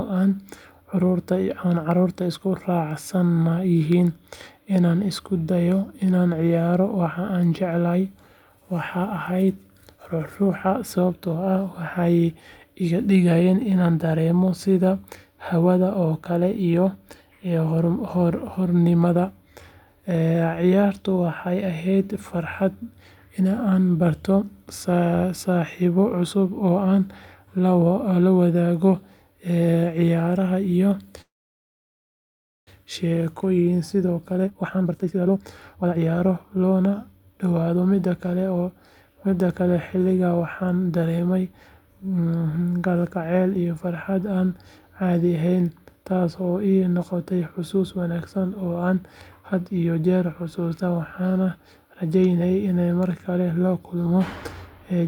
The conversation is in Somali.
ay carruurtu isku raacsan yihiin inaan isku dayo inaan ciyaaro waxa aan jeclaa waxay ahaayeen ruxruxyada sababtoo ah waxay iga dhigeen inaan dareemo sida hawada oo kale iyo xornimada ciyaartu waxay ahayd fursad aan ku barto saaxiibo cusub oo aan la wadaago ciyaaraha iyo sheekooyinka sidoo kale waxaan bartay sida loo wada ciyaaro loona dhowro midba midka kale xilligaa waxaan dareemay kalgacal iyo farxad aan caadi ahayn taas oo ii noqotay xasuus wanaagsan oo aan had iyo jeer xusuusto waxaana rajeynayaa inaan mar kale la kulmo